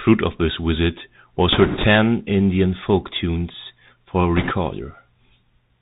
fruit of this visit was her "Ten Indian Folk Tunes" for recorder.